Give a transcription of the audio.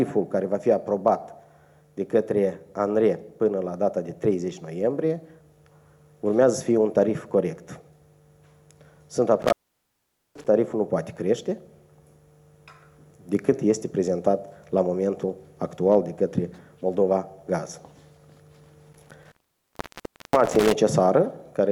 tariful care va fi aprobat de către ANRE până la data de 30 noiembrie urmează să fie un tarif corect. Sunt aproape tariful nu poate crește decât este prezentat la momentul actual de către Moldova Gaz. necesară care